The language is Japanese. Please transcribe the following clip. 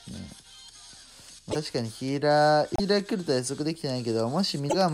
ま確かにヒーラー、ーラー来ると予測できてないけど、もしミが